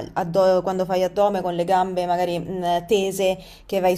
addo- quando fai addome con le gambe magari mm, tese che vai